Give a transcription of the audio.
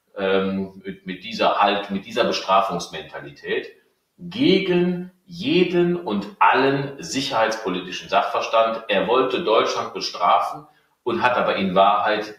ähm, mit dieser halt, mit dieser Bestrafungsmentalität gegen jeden und allen sicherheitspolitischen Sachverstand. Er wollte Deutschland bestrafen und hat aber in Wahrheit